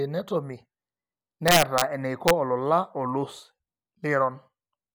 Splenectomy neeta eneiko olola olus leiron.